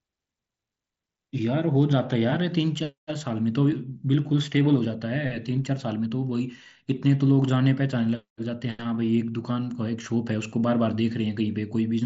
यार हो जाता है यार तीन चार साल में तो बिल्कुल स्टेबल हो जाता है तीन चार साल में तो वही इतने तो लोग जाने पहचाने लग जाते हैं हाँ भाई एक दुकान का एक शॉप है उसको बार बार देख रहे हैं कहीं पे कोई बिजनेस